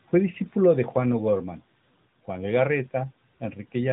Fue discípulo de Juan O'Gorman, Juan Legarreta, Enrique